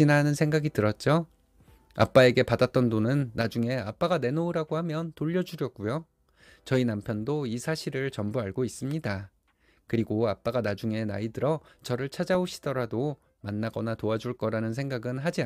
하는 생각이 들었죠. 아빠에게 받았던 돈은 나중에 아빠가 내놓으라고 하면 돌려주려고요. 저희 남편도 이 사실을 전부 알고 있습니다. 그리고 아빠가 나중에 나이 들어 저를 찾아오시더라도 만나거나 도와줄 거라는 생각은 하지